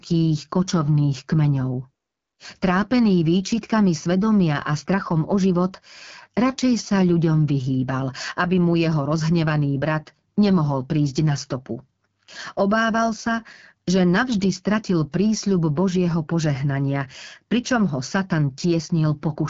divokých kočovných kmeňov. Trápený výčitkami svedomia a strachom o život, radšej sa ľuďom vyhýbal, aby mu jeho rozhnevaný brat nemohol prísť na stopu. Obával sa, že navždy stratil prísľub Božieho požehnania, pričom ho Satan tiesnil